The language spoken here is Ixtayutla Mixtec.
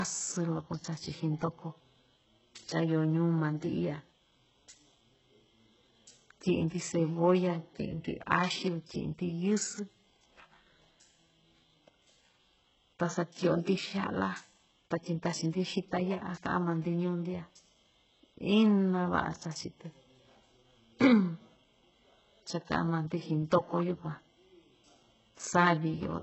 Asɨn loko chachi xindoko cha iyo ñuu maa‑ndi iya, tyiꞌi‑ndi cebolla tyiꞌi‑ndi ayu tyiꞌi‑ndi yɨsɨ ta satyiꞌyo‑ndi xaꞌla ta tyindachi‑ndi xita yaꞌa kaꞌan maa‑ndi ñuu‑ndi ya ina vaꞌa chachi‑tɨ cha kaꞌan maa‑ndi xindoko yukuan, saavi iyo‑tɨ